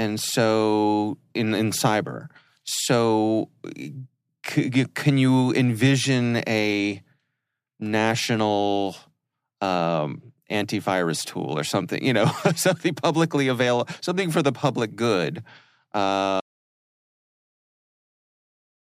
And so in in cyber. So c- can you envision a national um, antivirus tool or something, you know, something publicly available, something for the public good? Um,